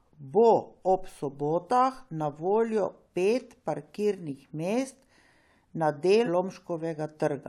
bo ob sobotah na voljo pet parkirnih mest na delu Slomškovega trga.